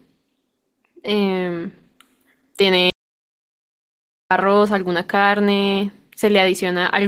em, tiene arroz, alguna carne, se le adiciona algún